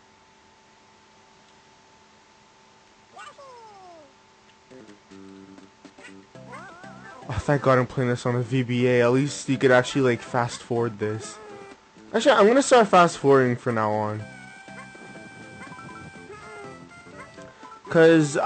Oh, thank God I'm playing this on a VBA. At least you could actually, like, fast forward this. Actually, I'm gonna start fast forwarding from now on. Because